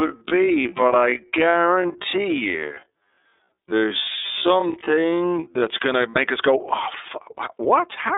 could be, but I guarantee you there's something that's going to make us go, oh, fuck, what?